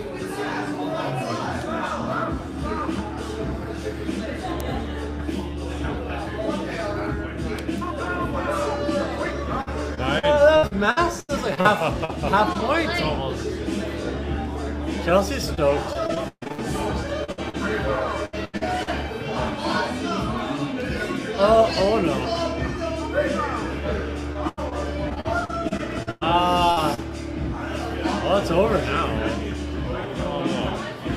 mass? That's like half half points almost. Chelsea's stoked. Oh, oh no. Ah. Well, it's over now.